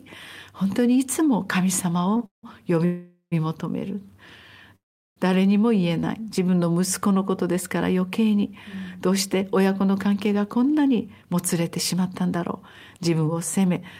本当にいつも神様を呼び求める誰にも言えない自分の息子のことですから余計にどうして親子の関係がこんなにもつれてしまったんだろう自分を責め